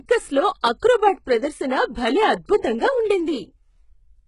సర్కస్లో acrobat ప్రదర్శన భలే అద్భుతంగా ఉండింది!